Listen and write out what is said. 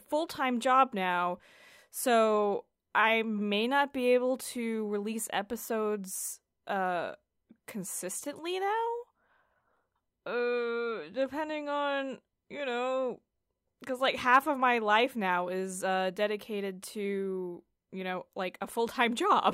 full time job now, so I may not be able to release episodes uh consistently now. Uh, depending on you know because like half of my life now is uh, dedicated to you know like a full-time job